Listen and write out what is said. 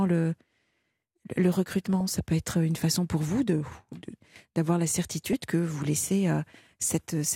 le, recrutement, ça peut être une façon pour vous d'avoir la certitude que vous laissez euh, cette,